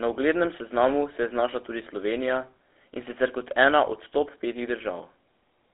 Na uglednem seznamu se je znašla tudi Slovenija, in sicer kot ena od top petih držav.